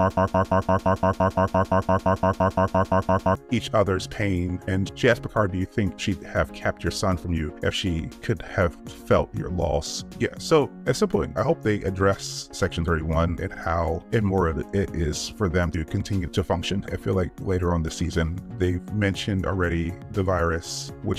remarkable each other's pain and she asks Car, do you think she'd have kept your son from you if she could have felt your loss? Yeah, so at some point, I hope they address Section 31 and how immoral it is for them to continue to function. I feel like later on this season, they've mentioned already the virus, which